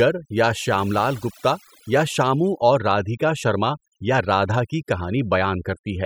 جگریا شیام لال گپتا یا شامو اور رادھیکا شرما یا رادھا کی کہانی بیان کرتی ہے۔